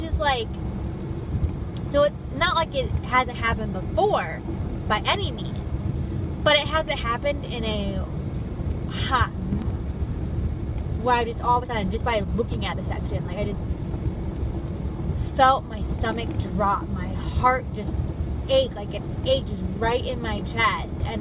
just like, so it's not like it hasn't happened before by any means, but it hasn't happened in a hot why I just all of a sudden, just by looking at the section, like I just felt my stomach drop, my heart just ache, like it ached just right in my chest, and